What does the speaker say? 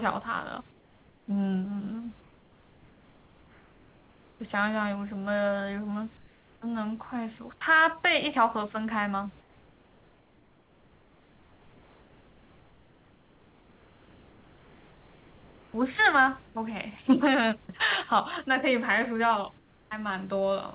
小它的，嗯。我想想有什么有什么词能快速？它被一条河分开吗？不是吗？OK，好，那可以排除掉了，还蛮多了。